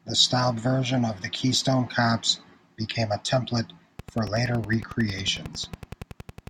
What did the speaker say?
The Staub version of the Keystone Cops became a template for later re-creations.